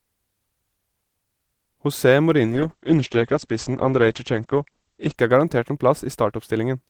José Mourinho understreker at spissen Andrej Sjevtsjenko ikke er garantert en plass i startoppstillingen.